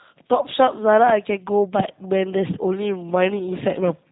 top shop Zara I can go but when there's only money inside my